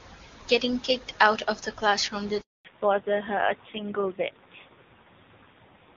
Getting kicked out of the classroom didn't bother her a single bit.